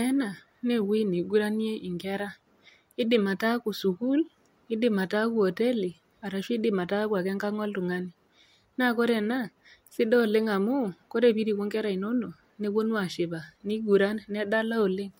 ena naa ewueji naiguranie inkera, eidim ataaku sukuul, eidim ataaku hoteli arashu eidim ake ataaku enkang' oltung'ani. Naa kire ena naa sidai oleng' amuu kore pee iriku inkera inono nepuonu aashipa, neiguran nedala oleng'